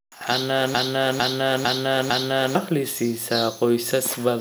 Xannaanada dakhli siisaa qoysas